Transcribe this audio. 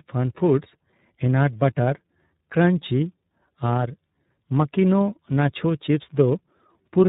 ᱯᱷᱟᱱᱯᱷᱩᱰᱚᱥ peanut ᱵᱟᱨᱟᱴ crunchy ᱟᱨ Makino nacho chips ᱫᱚ